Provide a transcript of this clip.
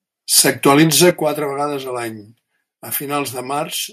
S'actualitza quatre vegades a l'any, a finals de març,